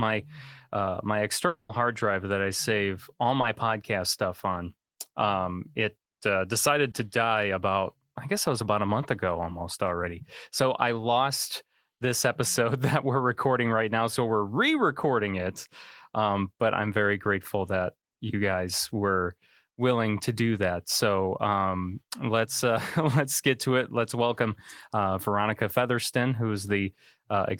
my mm-hmm. uh, my external hard drive that I save all my podcast stuff on, um, it uh, decided to die about I guess that was about a month ago almost already. So I lost this episode that we're recording right now, so we're re-recording it. Um, but I'm very grateful that you guys were willing to do that. So um, let's uh, let's get to it. Let's welcome uh, Veronica Featherston, who is the uh,